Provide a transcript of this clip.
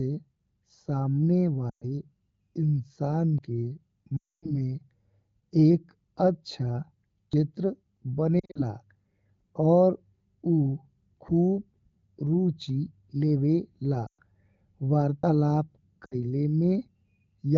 सामने वाले इंसान के में एक अच्छा चित्र बनेला। और ऊ खूब रुचि लेवेला वार्तालाप कईले में